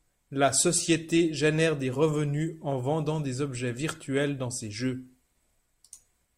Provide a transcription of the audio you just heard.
La société génère des revenus en vendant des objets virtuels dans ses jeux.